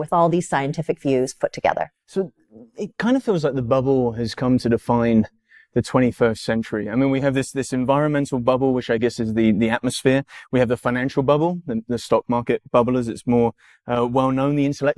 with all these scientific views put together. So it kind of feels like the bubble has come to define the 21st century. I mean, we have this, this environmental bubble, which I guess is the, the atmosphere. We have the financial bubble, the, the stock market bubble as it's more uh, well known, the intellectual